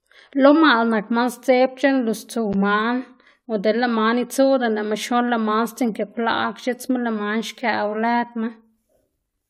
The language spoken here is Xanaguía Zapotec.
lo maꞌl nak man sdzebc̲h̲ená lo stsuw man o dela lëꞌ man itsuwda, lëꞌma x̱oꞌn lëꞌ man sdzinnkë kwlaꞌg x̱itsma lëꞌ man xkëwu lëdma.